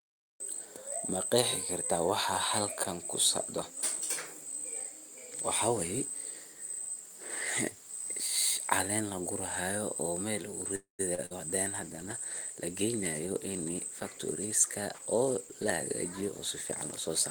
Maqeexi kartah waxa halkan kusocdoh, waxawaye caaleen lagurahayo oo meel lagu rithahayo handanah lageeynayoh ini factory riska oo lahagajeeyoh oo sufican u sosaaroh.